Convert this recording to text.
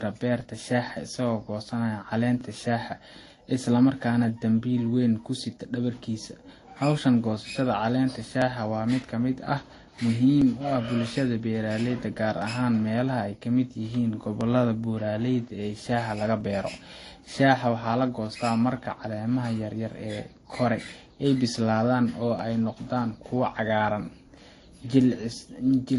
jira beerta shaaha, isaga oo goosanaya caleenta shaaha isla markaana dambiil weyn ku sita dhabarkiisa. Hawshan goosashada caleenta shaaha waa mid muhiim u ah bulshada beeraleyda ah, gaar ahaan meelaha ay ka mid yihiin gobollada buuraleyda ah ee shaaha laga beero. Shaaha waxaa laga goostaa marka caleemaha yaryar ee kore ay bislaadaan oo ay noqdaan kuwo cagaaran,